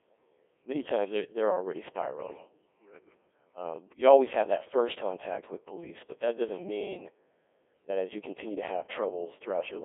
many times they're, they're already spiraling. Right. Uh, you always have that first contact with police, but that doesn't mean that as you continue to have troubles throughout your